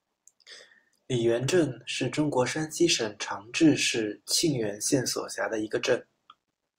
李元镇是中国山西省长治市沁源县所辖的一个镇。